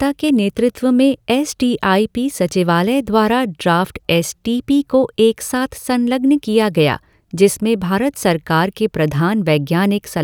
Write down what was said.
के नेतृत्व में एस टी आई पी सचिवालय द्वारा ड्राफ़्ट एस टी पी को एक साथ संलग्न किया गया, जिसमें भारत सरकार के प्रधान वैज्ञानिक